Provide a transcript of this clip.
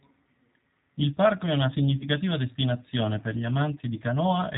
Il parco è una significativa destinazione per gli amanti di canoa e